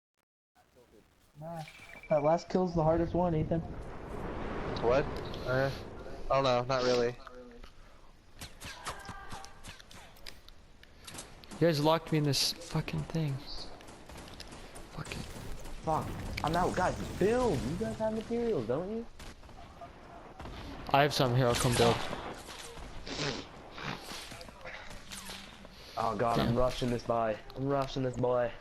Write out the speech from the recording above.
the road at tilted. Nah, that last kill's the hardest one, Ethan. What? Uh, I don't know. Not really. You guys locked me in this fucking thing. Fuck it. Fuck. I'm out. Guys, build! You guys have materials, don't you? I have some here. I'll come build. Oh god, Damn. I'm rushing this boy. I'm rushing this boy.